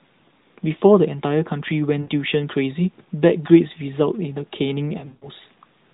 before the entire country went tuition crazy bad grades resulted in a caning at most